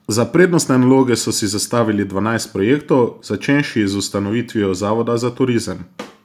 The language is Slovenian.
Za prednostne naloge so si zastavili dvanajst projektov, začenši z ustanovitvijo zavoda za turizem.